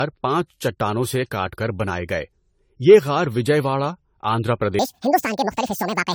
پانچ چٹانوں سے کاٹ کر بنائے گئے۔ یہ غار وجئے واڑہ، آندھرا پردیش، ہندوستان کے مختلف حصوں میں واقع